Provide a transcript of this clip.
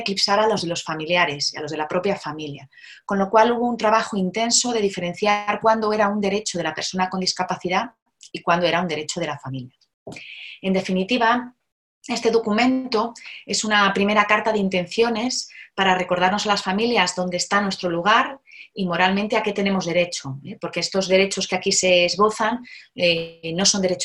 eclipsar a los de los familiares y a los de la propia familia, con lo cual hubo un trabajo intenso de diferenciar cuándo era un derecho de la persona con discapacidad y cuándo era un derecho de la familia. En definitiva, este documento es una primera carta de intenciones para recordarnos a las familias dónde está nuestro lugar y moralmente a qué tenemos derecho, ¿eh? porque estos derechos que aquí se esbozan eh, no son derechos